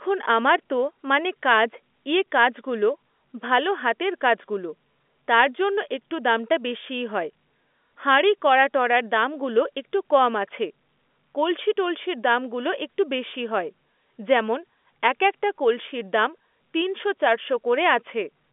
দেখুন আমার তো, মানে কাজ, ইয়ে কাজগুলো, ভালো হাতের কাজগুলো, তার জন্য একটু দামটা বেশিই হয়, হাঁড়ি কড়া টড়ার দামগুলো একটু কম আছে, কলসি টলসির দামগুলো একটু বেশি হয়, যেমন এক একটা কলসির দাম তিনশো চারশো করে আছে।